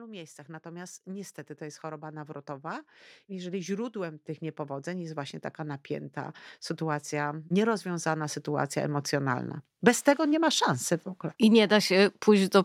miejscach. Natomiast niestety to jest choroba nawrotowa. Jeżeli źródłem tych niepowodzeń jest właśnie taka napięta sytuacja, nierozwiązana sytuacja emocjonalna. Bez tego nie ma szansy w ogóle. I nie da się pójść do